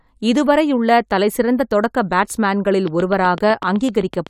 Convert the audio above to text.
இதுவரையுள்ள தலைசிறந்த தொடக்க பேட்ஸ்மேன்களில் ஒருவராக அங்கீகரிக்கப்படுகிறார்.